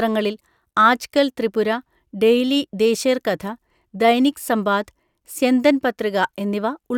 Aaj Kal Tripura, daily Desher Katha, Dainik Sambad, Syandan Patrika എന്നിവ